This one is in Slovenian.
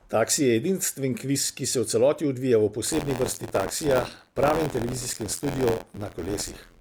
Taksi je edinstven kviz, ki se v celoti odvija v posebni vrsti taksija, pravem televizijskem studiu na kolesih.